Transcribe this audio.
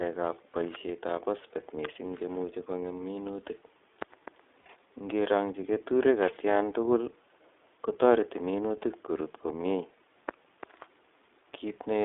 ng'alekab boishetap posphate mising cheimuchi kong'em minutik. Ngerong'chi keturek atkantugul kotoreti minutik korut komie. Kit